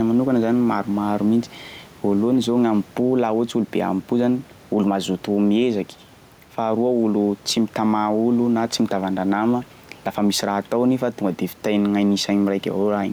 manokana zany maromaro mihitsy: voalohany zao gny hambom-po laha ohatry hoe olo be hambom-po zany olo mazoto miezaky faharoa olo tsy mitamà olo na tsy mitavandra nama lafa misy raha ataony fa tonga de vitainy gn'ainy samy raiky avao raha